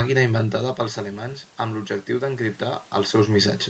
màquina inventada pels alemanys amb l'objectiu d'encriptar els seus missatges.